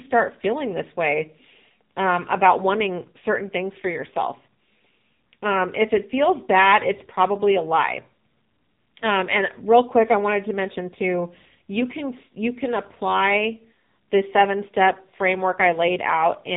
start feeling this way um, about wanting certain things for yourself? Um, if it feels bad, it's probably a lie. Um, and real quick, I wanted to mention too, you can you can apply the seven step framework I laid out